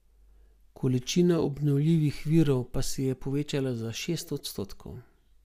Količina obnovljivih virov pa se je povečala za šest odstotkov.